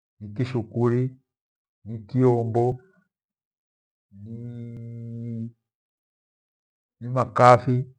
kishukuri ni kiombo ni makafi